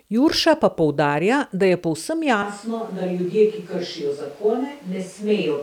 Jurša pa poudarja, da je povsem jasno, da ljudje, ki kršijo zakone, ne smejo